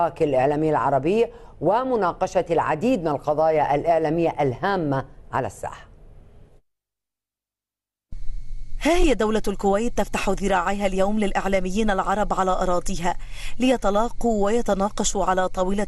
الإعلامي العربي ومناقشة العديد من القضايا الإعلامية الهامة على الساحة ها هي دولة الكويت تفتح ذراعيها اليوم للإعلاميين العرب على أراضيها ليتلاقوا ويتناقشوا على طاولة